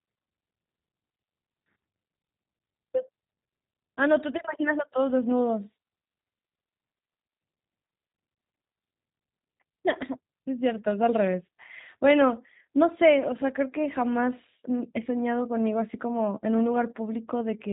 Ah, no, tú te imaginas a todos desnudos. Sí, Es cierto, es al revés. Bueno, no sé, o sea, creo que jamás mm, he soñado conmigo así como en un lugar público de